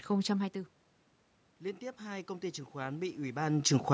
2024. Liên tiếp hai công ty chứng khoán bị Ủy ban chứng khoán